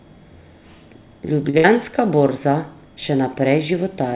Ljubljanska borza še naprej životari.